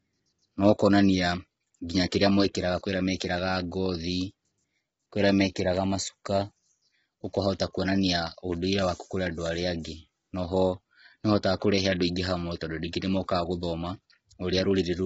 ,na ũkonania nginya kĩrĩa mwekagĩra ,kũrĩ angĩ mekĩraga ngothi, kũrĩ arĩa mekĩraga macuka, ũkahota kuonania ũndũire waku kũrĩ andũ arĩa angĩ, no ho nĩ ũhotaga kũrehe andũ aingĩ hamwe , tondũ andũ aingĩ nĩ mahotaga gũka makahota gũthoma ũrĩa rũrĩrĩ rũu